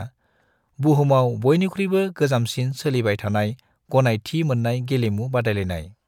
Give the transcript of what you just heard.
बुहुमाव बयनिख्रुयबो गोजामसिन सोलिबाय थानाय, गनायथि मोन्नाय गेलेमु बादायलायनाय।